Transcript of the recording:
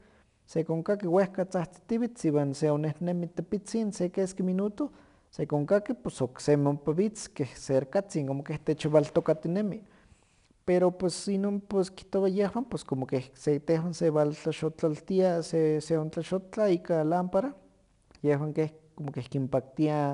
sekonkaki wehka tzahtzitiwitz, iwan seonnehnemi tepitzin se keski minuto sekonkaki pus oksemi ompa witz keh serkatzin como keh techwaltokatinemi, pero pus inon pus kihtowa yehwan pus como keh se- tehwan sewaltlaxotlaltia se- seontlaxotla ika lámpara yehwan keh como keh kinpaktia